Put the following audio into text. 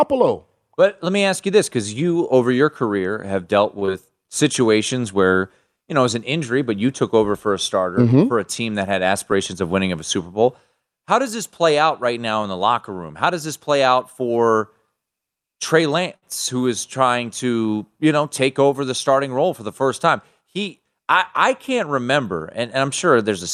Garoppolo. But let me ask you this cuz you over your career have dealt with situations where you know, it was an injury, but you took over for a starter mm-hmm. for a team that had aspirations of winning of a Super Bowl. How does this play out right now in the locker room? How does this play out for Trey Lance, who is trying to, you know, take over the starting role for the first time? He, I, I can't remember, and, and I'm sure there's a